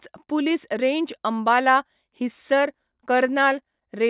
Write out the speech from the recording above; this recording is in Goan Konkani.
police range Ambala, Hisar, Karnal,